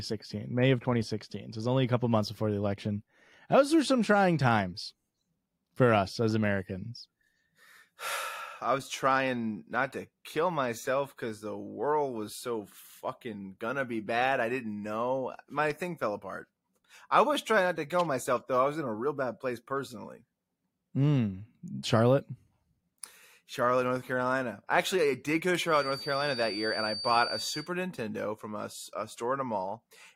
2016, May of 2016. So it's only a couple months before the election. Those were some trying times for us as Americans. I was trying not to kill myself because the world was so fucking gonna be bad. I didn't know. My thing fell apart. I was trying not to kill myself though. I was in a real bad place personally. Mm. Charlotte. Charlotte, North Carolina. Actually, I did go to Charlotte, North Carolina that year, and I bought a Super Nintendo from a, a store in a mall.